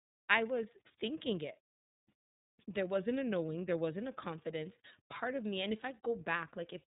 I was thinking it there wasn't a knowing there wasn't a confidence part of me and if i go back like if